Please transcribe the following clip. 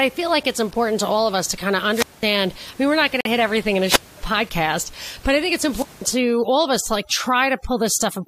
I feel like it's important to all of us to kind of understand. I mean, we're not going hit everything in podcast, but I think it's to all of us to like try to pull this stuff